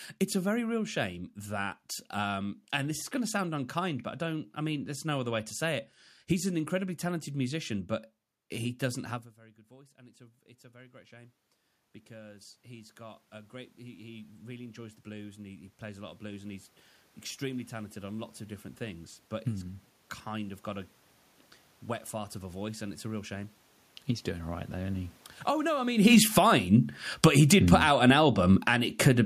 It's a very real shame that, um, and this is going to sound unkind, but I don't. I mean, there's no other way to say it. He's an incredibly talented musician, but he doesn't have a very good voice, and it's a it's a very great shame because he's got a great he, he really enjoys the blues and he, he, plays a lot of blues and he's extremely talented on lots of different things but he's mm. kind of got a wet fart of a voice and it's a real shame He's doing all right though, isn't he? Oh no, I mean he's fine, but he did put hmm. out an album, and it could have,